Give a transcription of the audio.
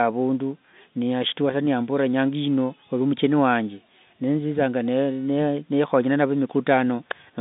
avundu niyashtua saa niyamborera nyangaino ori mkeni wange nenzitsanga nehonyana navo mikutano